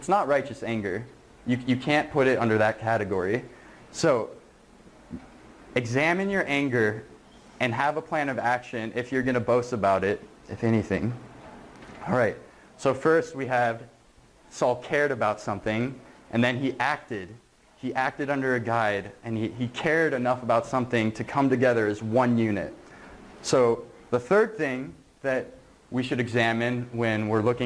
not righteous anger. You, you can't put it under that category. So examine your anger and have a plan of action if you're going to boast about it, if anything. All right. So first we have Saul cared about something and then he acted. He acted under a guide and he, he cared enough about something to come together as one unit. So the third thing that we should examine when we're looking